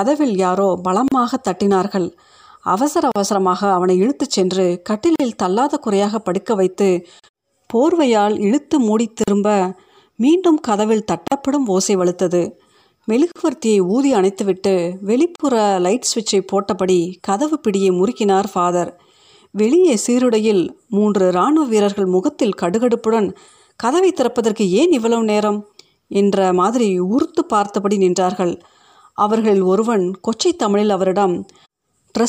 கதவில் யாரோ பலமாக தட்டினார்கள் அவசர அவசரமாக அவனை இழுத்துச் சென்று கட்டிலில் தள்ளாத குறையாக படுக்க வைத்து போர்வையால் இழுத்து மூடி திரும்ப மீண்டும் கதவில் தட்டப்படும் ஓசை வலுத்தது மெழுகுவர்த்தியை ஊதி அணைத்துவிட்டு வெளிப்புற லைட் சுவிட்சை போட்டபடி கதவு பிடியை முறுக்கினார் ஃபாதர் வெளியே சீருடையில் மூன்று இராணுவ வீரர்கள் முகத்தில் கடுகடுப்புடன் கதவை திறப்பதற்கு ஏன் இவ்வளவு நேரம் என்ற மாதிரி உறுத்து பார்த்தபடி நின்றார்கள் அவர்களில் ஒருவன் கொச்சை தமிழில் அவரிடம்